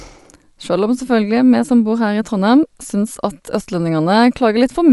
Sjøl om selvfølgelig vi som bor her i Trondheim syns at østlendingene klager litt for